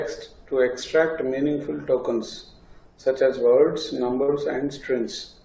text to extract meaningful "tokens", such as words, numbers, and strings.